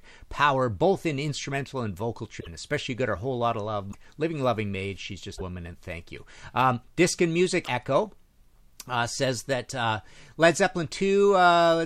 power, both in instrumental and vocal treatment. Especially good, a whole lot of love, Living Loving Maid, She's Just Woman, and Thank You. Um, Disc and Music Echo. Uh, says that uh, Led Zeppelin 2, uh,